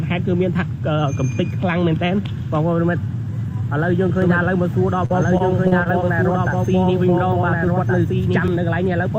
រខេតគឺមានថាកំតិចខ្លាំងមែនតើបងប្អូនប្រហែលឥឡូវយើងឃើញថាឥឡូវមកសួរដល់បងបងបងបងដែលរត់តាក់ស៊ីនេះវិញម្ដងបាទគឺគាត់នៅចាំនៅកន្លែងនេះឥឡូវប